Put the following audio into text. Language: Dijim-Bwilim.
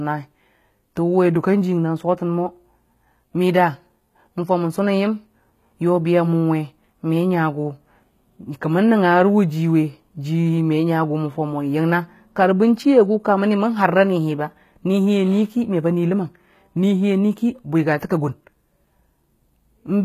tə wʊwe dʊka jiyəngki mida mən fau mən sʊnən yəm yobiyamʊwe me ngagu kəmən nəngnga wʊ jiwe nən fau mon yəngnga karbə chi agʊ kwani mən har nihi nihi a nuiki meba nui ləmang nihi a nui ki bwigate ka gun nbe